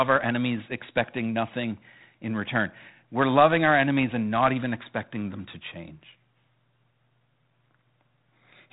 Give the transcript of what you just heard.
our enemies, expecting nothing in return. We're loving our enemies and not even expecting them to change. He